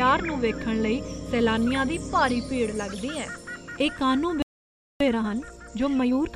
ਪਿਆਰ ਨੂੰ ਵੇਖਣ ਲਈ ਸੈਲਾਨੀਆਂ ਦੀ ਭਾਰੀ ਭੀੜ ਲੱਗਦੀ ਹੈ ਇਹ ਕਾਨੂੰ ਬੇਰਾ ਹਨ ਜੋ ਮਯੂਰ